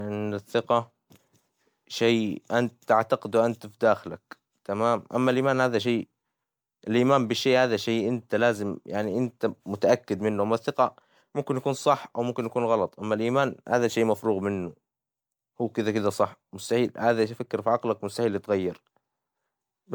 إن الثقة شيء أنت تعتقده أنت في داخلك تمام، أما الإيمان هذا شيء الإيمان بالشيء هذا شيء إنت لازم يعني إنت متأكد منه أما الثقة ممكن يكون صح أو ممكن يكون غلط أما الإيمان هذا شيء مفروغ منه هو كذا كذا صح مستحيل هذا إيش يفكر في عقلك مستحيل يتغير،